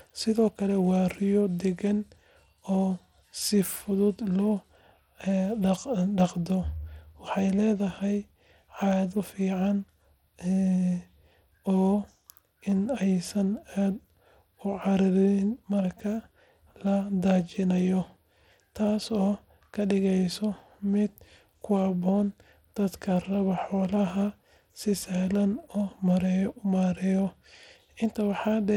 sidoo kale waa riyo degan oo si fudud loo dhaqdo. Waxay leedahay caado fiican oo ah in aysan aad u cararin marka la daajinayo, taasoo ka dhigaysa mid ku habboon dadka raba xoolo si sahlan loo maareeyo. Intaa waxaa